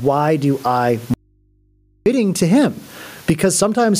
why do I submitting to Him, because sometimes